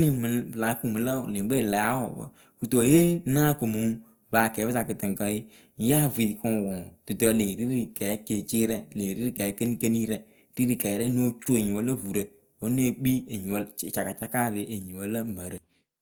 mɨŋ pɨla kumɨ lǝ wɔɔ leŋkpe lǝ yaa wʊ pǝ. Kɨto yee náa kumɨ baakɛpɨsa kɨtɨŋkǝ we ŋ yee avui kɨŋ wʊ ŋwɨ duturɨ lee ri rɨ kceeceerɛŋ lee ri rɨ kkenikenirɛŋ ri rɨ krɛŋ nóo co enyipǝ lǝ vurǝ wǝ née kpii enyipǝ cakacaka rɨ enyipɨ lǝ mǝrɨ.